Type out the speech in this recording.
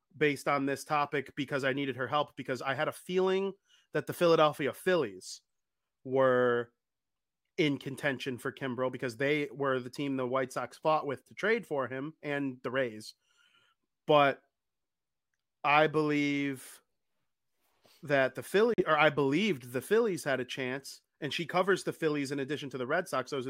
based on this topic because I needed her help because I had a feeling that the Philadelphia Phillies were in contention for Kimbrel because they were the team the White Sox fought with to trade for him and the Rays. But I believe that the Philly or I believed the Phillies had a chance and she covers the Phillies in addition to the Red Sox. Those are